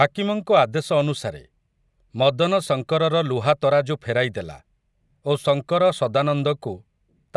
ହାକିମଙ୍କ ଆଦେଶ ଅନୁସାରେ, ମଦନ ଶଙ୍କରର ଲୁହା ତରାଜୁ ଫେରାଇଦେଲା, ଏବଂ ସଙ୍କର ସଦାନନ୍ଦକୁ